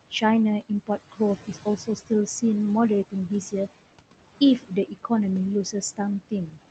China import growth is also still seen moderating this year if the economy loses some steam